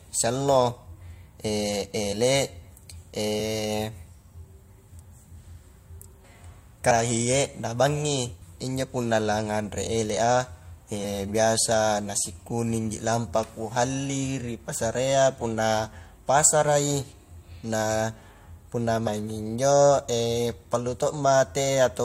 si allo, ele karahie, na bangngi, injo punna la nganre ele a biasa nasi kuningji lampa kuhalli ri pasarayya punna pasarai, na punna maingi injo pallu to ma teh atau